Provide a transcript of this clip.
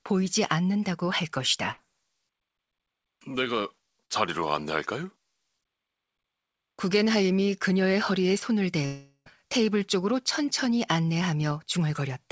보이지 않는다고 할 것이다. 내가 자리로 안내할까요? 구겐하임이 그녀의 허리에 손을 대고 테이블 쪽으로 천천히 안내하며 중얼거렸다.